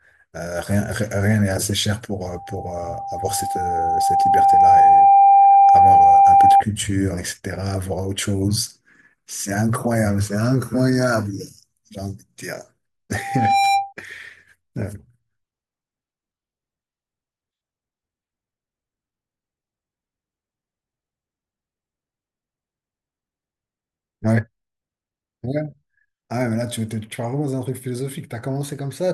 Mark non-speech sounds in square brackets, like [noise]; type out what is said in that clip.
euh, rien, ri- rien n'est assez cher pour, euh, pour euh, avoir cette, euh, cette liberté-là et avoir euh, un peu de culture, etc., voir autre chose. C'est incroyable, c'est incroyable. J'ai envie de dire. [laughs] Ouais, ouais. Ouais. Ah, mais là, tu, tu, tu vas vraiment dans un truc philosophique. Tu as commencé comme ça,